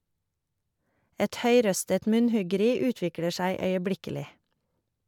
Et høyrøstet munnhuggeri utvikler seg øyeblikkelig.